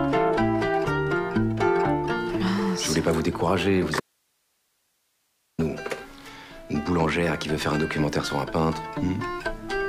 Je voulais pas vous décourager, vous nous, une boulangère qui veut faire un documentaire sur un peintre. Hmm.